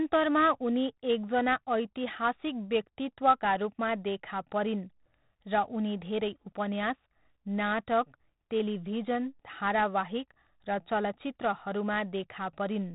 कालान्तरमा उनी एकजना ऐतिहासिक व्यक्तित्वका रूपमा देखा परिन् र उनी धेरै उपन्यास, नाटक, टेलिभिजन, धारावाहिक र चलचित्रहरूमा देखा परिन्।